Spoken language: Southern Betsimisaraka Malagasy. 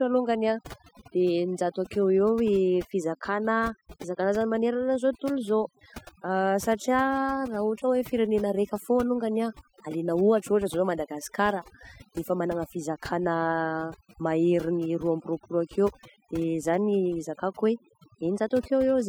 longany ah, de eninjato akeo eo i fizakana, isan-karazany manerana an'izao tontolo izao, satria raha ohatra hoe firenena raika fô alongany alaigna ohatra, ohatra izao i Madagasikara fe efa manana fizakana maherin'ny roa amby roapolo akeo, de zany ny hizakako hoe eninjato akeo eo zagny.